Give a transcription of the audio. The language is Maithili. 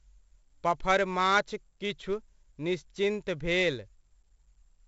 पफरमाछ किछु निश्चिन्त भेल।